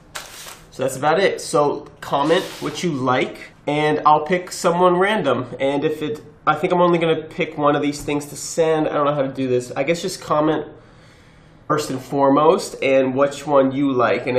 So that's about it. So comment what you like and I'll pick someone random. And if it, I think I'm only gonna pick one of these things to send. I don't know how to do this. I guess just comment first and foremost and which one you like and